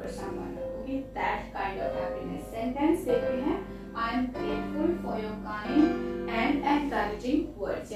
for someone okay that kind of happiness sentence देखते हैं I am grateful for your kind and encouraging words